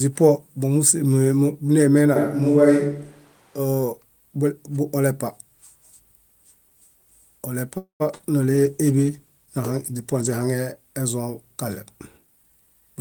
Zipuo momusimo neemena muḃai olepa, olepa nole éḃe źipuo nihaŋezõ kaɭew